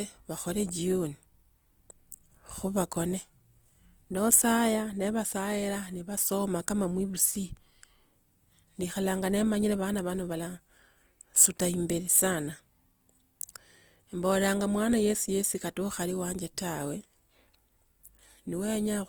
bakhole jioni, kho bakone. No osaya nebasaila nebasoma kama muibusi nekhalanga nemanyile bana bano bala isuta imbeli sana. Imbolanga mwana yesi yesi kata wali wange tawe, nowenya